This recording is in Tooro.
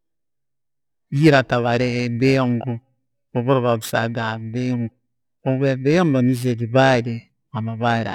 Era akaaba haroho enbeengo. Obuuro babusyaga habengo, hati hebengo niizo ezobiibaale, amaabale